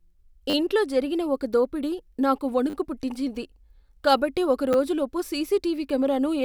ఇంట్లో జరిగిన ఒక దోపిడీ నాకు వణుకు పుట్టించింది, కాబట్టి ఒక రోజులోపు సీసీటీవీ కెమెరాను